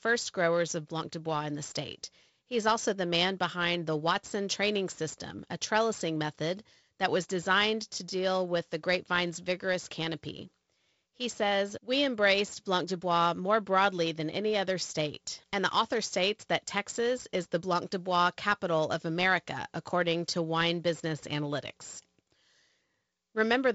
first growers of Blanc Du Bois in the state. He's also the man behind the Watson training system, a trellising method that was designed to deal with the grapevine's vigorous canopy. He says, We embraced Blanc Du Bois more broadly than any other state, and the author states that Texas is the Blanc Du Bois capital of America, according to Wine Business Analytics. Remember